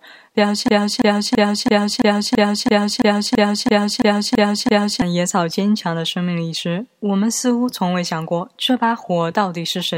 表现叹野草坚强的生命力时，我们似乎从未想过，这把火到底是谁